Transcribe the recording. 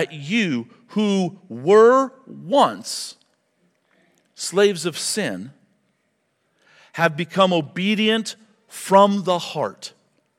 you who were once slaves of sin have become obedient from the heart